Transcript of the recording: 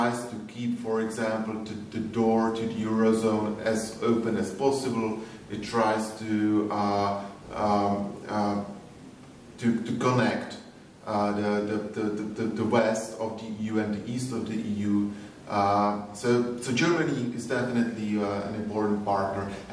tries to keep, for example, the door to the Eurozone as open as possible it tries to uh, um, um, to, to, connect uh, the, the, the, the west of the EU and the east of the EU uh, so, so Germany is definitely uh, an important partner,